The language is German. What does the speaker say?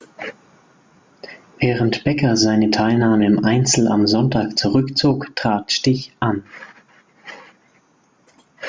Während Becker seine Teilnahme im Einzel am Sonntag zurückzog, trat Stich an.